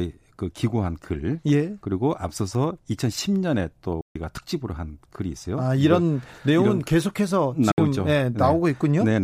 그 기고한 글. 예. 그리고 앞서서 2010년에 또 우리가 특집으로 한 글이 있어요. 아, 이런, 내용은 이런 계속해서 나오죠. 예, 네, 나오고 있군요. 네,